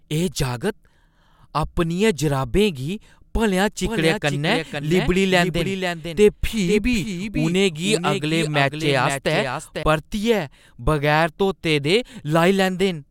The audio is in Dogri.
एह् जागत अपनियें जराबें गी भलेआं चिक्कड़ै कन्नै लिब्बड़ी लैंदे न ते फ्ही बी उʼनें गी अगले मैचै आस्तै परतियै बगैर धोते दे लाई लैंदे न।